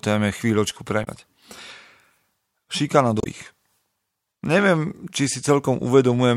téme chvíľočku premyšľať. Šikana dospelých. Neviem, či si celkom uvedomujeme,